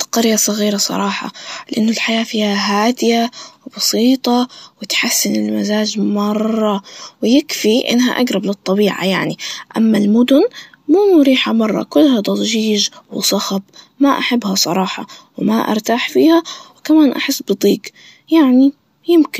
قرية صغيرة صراحة, لأن الحياة فيها هادية, وبسيطة, وتحسن المزاج مررررة, ويكفي إنها أقرب للطبيعة يعني, أما المدن مو مريحة مرة, كلها ضجيج وصخب, ما أحبها صراحة, وما أرتاح فيها, وكمان أحس بضيق, يعني يمكن.